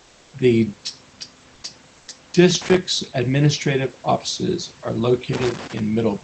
The District's administrative offices are located in Middleburg.